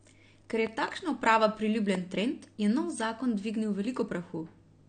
Ker je takšna oprava priljubljen trend, je nov zakon dvignil veliko prahu.